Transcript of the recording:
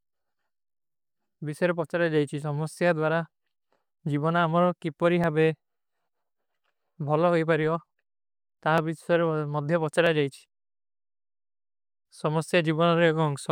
ଵିଶେର ପଚରା ଜାଈଚୀ। ସମସ୍ଯା ଦ୍ଵାରା ଜୀବନା ଅମରୋ କିପରୀ ହାବେ ଭଲା ହୋଈ ପରିଯୋ। ତା ଵିଶେର ମଧ୍ଯା ପଚରା ଜାଈଚୀ। ସମସ୍ଯା ଜୀବନାର ଏକ